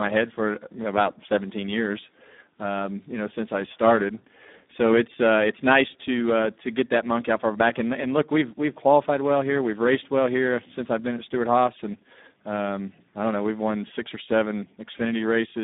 my head for about 17 years, um, you know, since I started. So it's uh, it's nice to uh, to get that monkey off our back. And, and look, we've we've qualified well here, we've raced well here since I've been at Stewart Haas, and um, I don't know, we've won six or seven Xfinity races